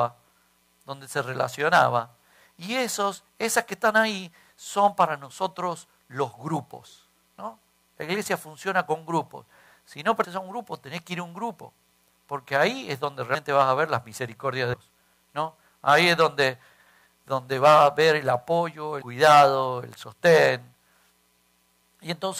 donde se relacionaba. Y esos, esas que están ahí son para nosotros los grupos. La iglesia funciona con grupos. Si no perteneces a un grupo, tenés que ir a un grupo, porque ahí es donde realmente vas a ver las misericordias Dios, Ahí es donde, donde vas a ver el apoyo, cuidado, el sostén. Y entonces